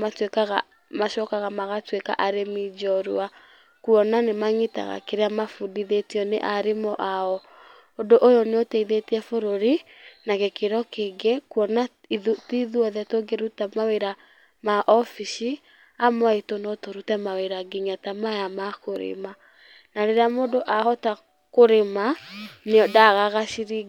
nĩmatuĩkaga, macokaga magatuĩka arĩmi njorua kuona nĩmanyitaga kĩrĩa mabundithĩtio nĩ arimũ ao. Ũndũ ũyũ nĩũteithĩtie bũrũri na gĩkĩro kĩingĩ kuona ti ithuothe tũngĩruta mawĩra ma obici, amwe aitũ no tũrute mawĩra nginya ta maya ma kũrĩma. Na rĩrĩa mũndũ ahota kũrĩma, ndagaga ciringi